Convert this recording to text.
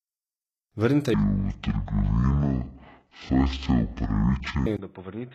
Vrnite ju v trgovino, saj ste upravičeni do povrnitve kupnine.